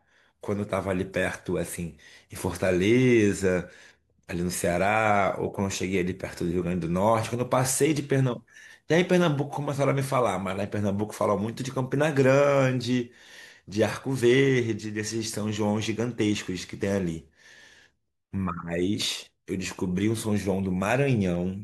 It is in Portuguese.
quando eu tava ali perto, assim, em Fortaleza, ali no Ceará, ou quando eu cheguei ali perto do Rio Grande do Norte, quando eu passei de Pernambuco. Já em Pernambuco começaram a me falar, mas lá em Pernambuco falam muito de Campina Grande, de Arco Verde, desses São João gigantescos que tem ali. Mas eu descobri um São João do Maranhão.